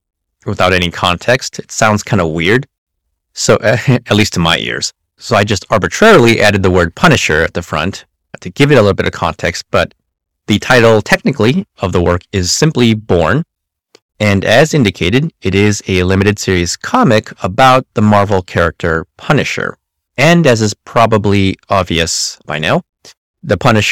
without any context, it sounds kind of weird. So, at least to my ears. So I just arbitrarily added the word Punisher at the front to give it a little bit of context, but the title technically of the work is simply Born. And as indicated, it is a limited series comic about the Marvel character Punisher. And as is probably obvious by now, the Punisher